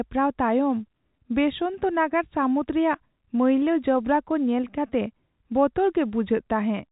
ᱦᱮᱯᱣᱟᱨ ᱛᱟᱭᱚᱢ ᱵᱮᱥᱚᱱᱛ ᱱᱟᱜᱟᱨ ᱥᱟᱹᱢᱩᱫ ᱨᱮᱭᱟᱜ ᱢᱟᱹᱭᱞᱟᱹ ᱡᱚᱵᱽᱨᱟ ᱠᱚ ᱧᱮᱞ ᱠᱟᱛᱮ ᱵᱚᱛᱚᱨ ᱜᱮ ᱵᱩᱡᱷᱟᱹᱜ ᱛᱟᱦᱮᱸ ᱾